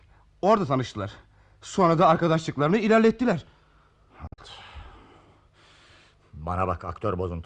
Orada tanıştılar. Sonra da arkadaşlıklarını ilerlettiler. Bana bak aktör bozuntusu.